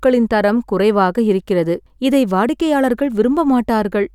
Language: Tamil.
தரம் குறைவாக இருக்கிறது, இதை வாடிக்கையாளர்கள் விரும்ப மாட்டார்கள்.